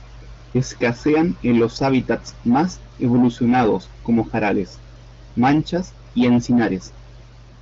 Escasean en los hábitats más evolucionados como jarales, manchas y encinares.